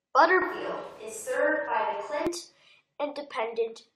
Butterfield is served by the Clint Independent